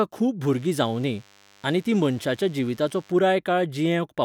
खूब भुरगीं जांवुंदी आनी तीं मनशाच्या जिविताचो पुराय काळ जियेवंक